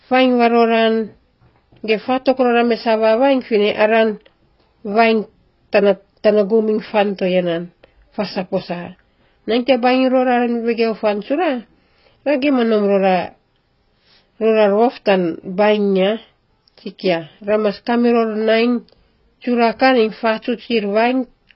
fainy varora, ge faatok ror a mesa vavainy, finei aran vainy tan tana gum ainy fan toya nan faa saposa. Nainy te bainy roran vegiau fan tsura, ra gima nom ror a ror a rof tan bainy ya, tsikia, ra mas ka miro, nainy tsura kainy iny fatsuts ir vainy